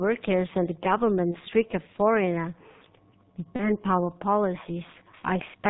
workers and the government's stricter foreigner manpower policies are expected